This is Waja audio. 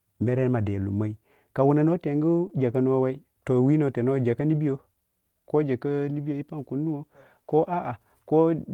mere ma dee lummo ka wuna no tengu jaka nuwo wei too we yika no tenuwei jaka nibiyo ko jaka nibiyo yi bamkunnuwo ko a'a